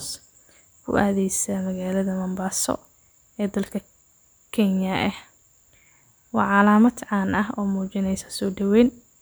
ku aadaysa magaalada Mombaso ee dalka Kenya ah. Waa calaamad caan ah oo muujinaysa suudhoweyn